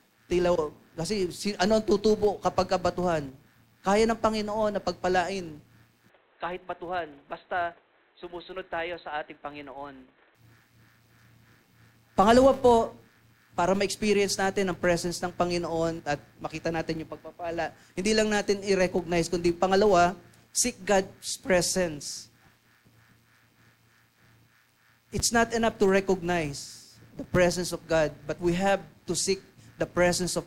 tilaw. Kasi ano ang tutubo kapag kabatuhan? Kaya ng Panginoon na pagpalain kahit batuhan, basta sumusunod tayo sa ating Panginoon. Pangalawa po, para ma-experience natin ang presence ng Panginoon at makita natin yung pagpapala, hindi lang natin i-recognize, kundi pangalawa, seek God's presence. It's not enough to recognize the presence of God, but we have to seek the presence of